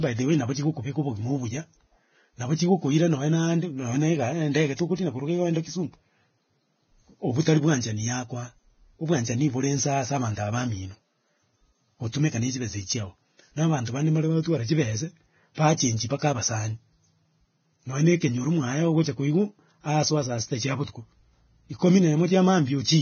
by the way nabo chigokobeka obogima obuya, nabo chigokoira nonye na ande, nonya na ega endege, tokorina korwa igaiga, oende kisumu. Obwo tari bwanchani yakoa, obwanchanii bore insaa ase abanto aba bamino. Gotumeka na echibesa echi chiago, na abanto bande mbare bagotwara chibese, bachenchia mpaka abasani, nonya na ekenyoro mwaye ogocha koigwa, aasoa saa sita chia botuko ikomi na emo chia maambi ochire.